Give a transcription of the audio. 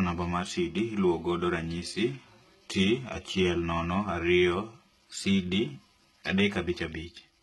namba mar CD iluwo godo mfano T102CD 355